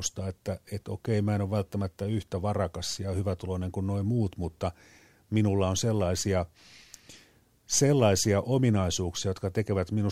että, et okei, mä en ole välttämättä yhtä varakas ja hyvätuloinen kuin noin muut, mutta minulla on sellaisia, sellaisia ominaisuuksia, jotka tekevät minusta